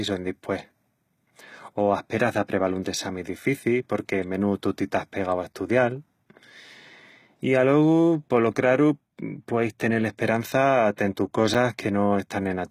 o endispués... o asperas d'apreval un dessamin difici porque menúu tuti t'ás pegau a estudial,... I alogu, polo craru, pueis tenel esperança a tentu cosas que no están ena